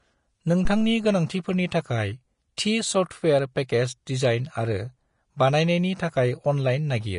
नोंथांनि गोनांथिफोरनि थाखाय थि सफ्टवेयर पेकेज डिजाइन आरो बानायनायनि थाखाय अनलाइन नागिर।